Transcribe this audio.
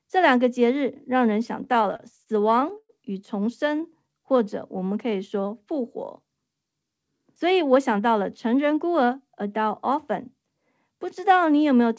这两个节日让人想到了死亡与重生，或者我们可以说复活。所以我想到了成人孤儿 （adult orphan）。不知道你有没有